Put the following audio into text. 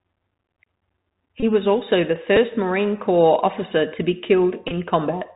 He was also the first Marine Corps officer to be killed in combat.